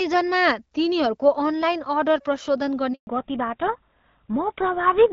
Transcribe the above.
अमेजनमा तिनीहरूको online order प्रशोधन गर्ने गतिबाट म प्रभावित